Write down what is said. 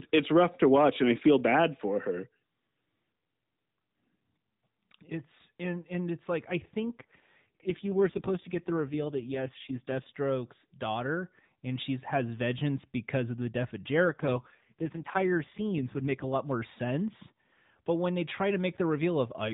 it's rough to watch, and I feel bad for her. It's and and it's like I think if you were supposed to get the reveal that yes, she's Deathstroke's daughter and she's has vengeance because of the death of Jericho, this entire scenes would make a lot more sense. But when they try to make the reveal of I